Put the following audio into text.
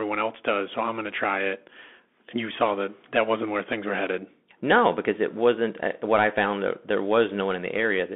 everyone else does, so I'm going to try it. And you saw that that wasn't where things were headed. No, because it wasn't uh, what I found. There was no one in the area